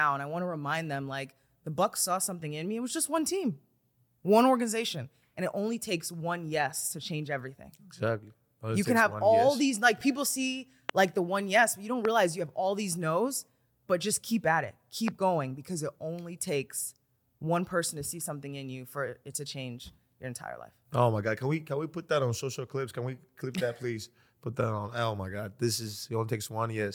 now, and I want to remind them like the Bucks saw something in me. It was just one team, one organization, and it only takes one yes to change everything. Exactly. Well, you can have all yes. these like people see like the one yes, but you don't realize you have all these no's but just keep at it keep going because it only takes one person to see something in you for it to change your entire life oh my god can we can we put that on social clips can we clip that please put that on oh my god this is it only takes one yes